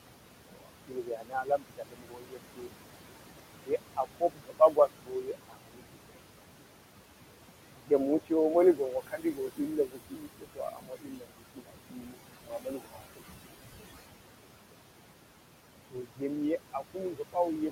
Ilgwe ana lam ta yekde yek a kopga̱ɓa gas go yek a wuli de kai gem wuso ma̱li gon wo ka bi ilga̱ nguki nit da am ilga̱ nguki nini, ama ma̱lgon ase go ba̱ na̱t ɗa̱so. To gem yek a kum ga̱ɓawu yek